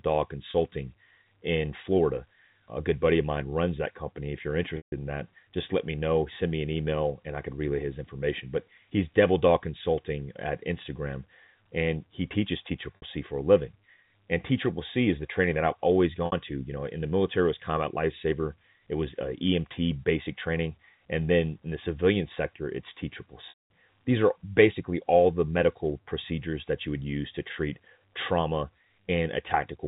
Dog Consulting in Florida a good buddy of mine runs that company. If you're interested in that, just let me know. Send me an email and I could relay his information. But he's Devil Dog Consulting at Instagram and he teaches T Triple C for a living. And T Triple C is the training that I've always gone to. You know, in the military, it was combat lifesaver, it was uh, EMT basic training. And then in the civilian sector, it's T Triple C. These are basically all the medical procedures that you would use to treat trauma in a tactical